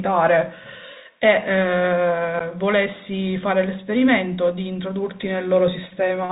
capitare e eh, volessi fare l'esperimento di introdurti nel loro sistema,